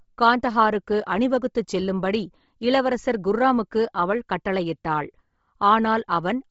காந்தஹாருக்கு அணிவகுத்துச் செல்லும்படி இளவரசர் குர்ராமுக்கு அவள் கட்டளையிட்டாள், ஆனால் அவன்